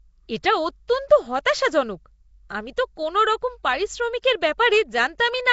এটা অত্যন্ত হতাশাজনক। আমি তো কোনওরকম পারিশ্রমিকের ব্যাপারে জানতামই না।